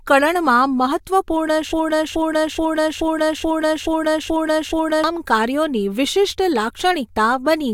કળણમાં મહત્ત્વપૂર્ણ તમામ કાર્યોની વિશિષ્ટ લાક્ષણિકતા બની